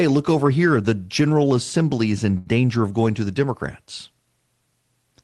look over here, the General Assembly is in danger of going to the Democrats.